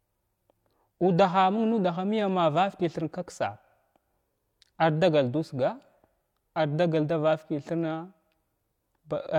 uddaha məng nudaha mayam vavaka thirn ksa ar dagal duusga ar dagal da vavaka thirna ba